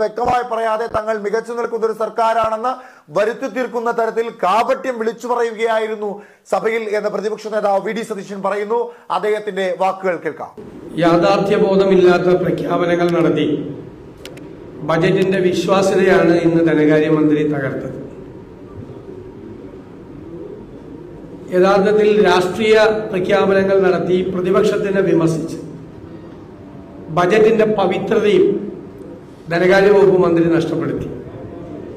വ്യക്തമായി പറയാതെ തങ്ങൾ മികച്ചു നിൽക്കുന്ന ഒരു സർക്കാരാണെന്ന് വരുത്തി തീർക്കുന്ന തരത്തിൽ കാപട്യം വിളിച്ചു പറയുകയായിരുന്നു സഭയിൽ എന്ന് പ്രതിപക്ഷ നേതാവ് വി ഡി സതീശൻ പറയുന്നു അദ്ദേഹത്തിന് അദ്ദേഹത്തിന്റെ വാക്കുകൾ കേൾക്കാം യാഥാർത്ഥ്യ ബോധമില്ലാത്ത പ്രഖ്യാപനങ്ങൾ നടത്തി ബജറ്റിന്റെ വിശ്വാസ്യതയാണ് ഇന്ന് ധനകാര്യമന്ത്രി തകർത്തത് യഥാർത്ഥത്തിൽ രാഷ്ട്രീയ പ്രഖ്യാപനങ്ങൾ നടത്തി പ്രതിപക്ഷത്തിനെ വിമർശിച്ച് ബജറ്റിന്റെ പവിത്രതയും ധനകാര്യവകുപ്പ് മന്ത്രി നഷ്ടപ്പെടുത്തി